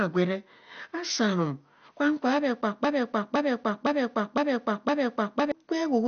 agweee asi anum gwa ka bee kpakpaa gwe huhun